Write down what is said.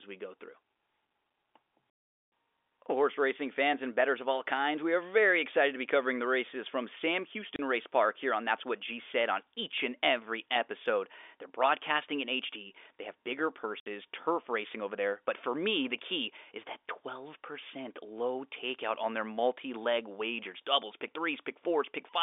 as we go through. Horse racing fans and bettors of all kinds, we are very excited to be covering the races from Sam Houston Race Park here on That's What G Said on each and every episode. They're broadcasting in HD, they have bigger purses, turf racing over there, but for me, the key is that 12% low takeout on their multi leg wagers doubles, pick threes, pick fours, pick